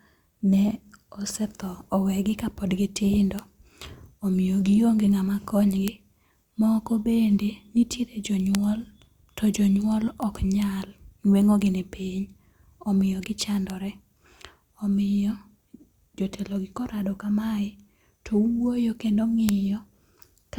ne osetho owegi kapod gitingo. Omiyo gionge ng'ama konygi. Moko bende nitiere jonyuol to jonyuol ok nyal, nweng'ogi ni piny omiyo gichandore. Omiyo jotelogi korado kamae to wuoyo kendo ng'iyo